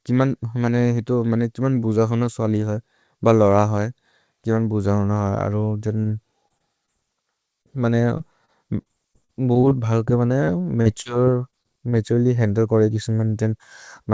किमन् भुज होनो स्वलि होइ, ब लर होइ, किमन् भुज होनो होइ। अरो जन्, मने बहुत् भल्के मने मतुरेल्य् हन्द्ले कोरे किसि, मने जन्